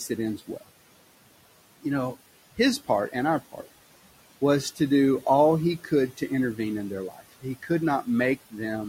it ends well. You know, his part and our part was to do all he could to intervene in their life. He could not make them